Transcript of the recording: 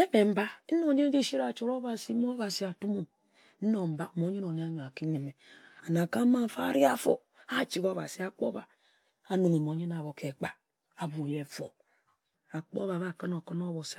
mme mba nkok nji siri achot Obasi mme Obasi atum-m nok mbak, moni nyen-o-ne aki yimmen anakae ah ma ari afo achigha Obasi, akpor ba, a nunghe moni-nyen ahbo ka ekpa a bu yeh efu. Akpor ba, a kǝn ohbo